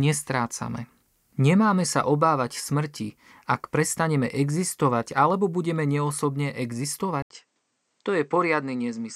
nestrácame. Nemáme sa obávať smrti, ak prestaneme existovať alebo budeme neosobne existovať. To je poriadny nezmysel.